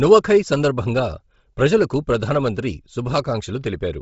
నువఖై సందర్భంగా ప్రజలకు ప్రధానమంత్రి శుభాకాంక్షలు తెలిపారు.